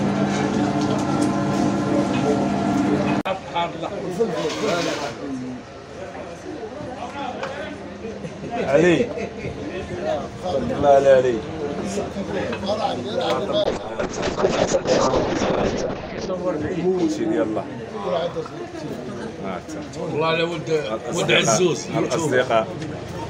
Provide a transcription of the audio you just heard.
علي الله علي كلشي ديال الله والله على ولد ولد عزوز الاصدقاء